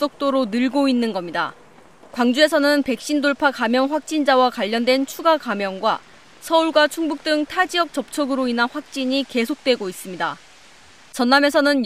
급속도로 늘고 있는 겁니다. 광주에서는 백신 돌파 감염 확진자와 관련된 추가 감염과 서울과 충북 등 타 지역 접촉으로 인한 확진이 계속되고 있습니다. 전남에서는